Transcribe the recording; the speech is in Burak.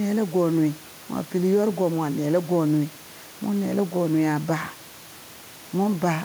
nele go nwi mo pili yorgo monele go nwi mon nele go nwiha ba mon ba